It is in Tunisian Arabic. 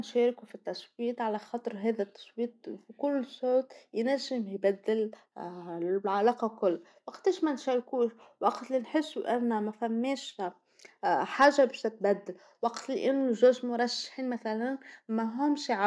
نشاركو في التصويت علاخاطر هاذ التصويت كل صوت ينجم يبدل ال- العلاقه الكل، وقتاش ما نشاركوش، وقت اللي نحسو أن ما ثماش حاجه باش تتبدل، وقت اللي يكونو جوج ممثلين مثلا ماهمش